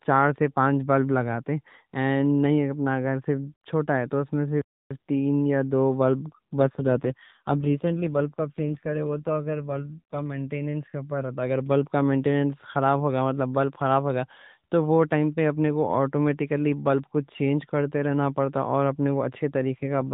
چار سے پانچ بلب لگاتے ہیں اور اگر اپنا گھر صرف چھوٹا ہے تو اس میں صرف تین یا دو بلب بس ہو جاتے ہیں اب ریسنٹلی بلب کب چینج کرے، وہ تو اگر بلب کا مینٹیننس خراب ہوگا، مطلب بلب خراب ہوگا، تو وہ ٹائم پہ اپنے کو آٹومیٹکلی بلب کو چینج کرتے رہنا پڑتا اور اپنے کو اچھے طریقے کا